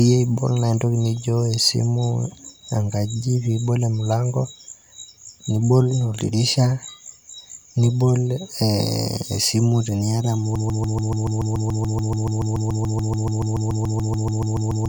peyie niata nitiu anaa esimu, enkaji pee ibolie emulango, nibol oldirisha, nibol esimu teniata amu kore